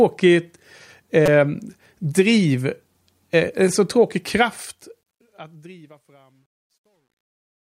tråkigt eh, driv, eh, så tråkig kraft att driva fram story